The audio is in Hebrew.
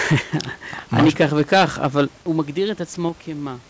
אני כך וכך, אבל הוא מגדיר את עצמו כמה?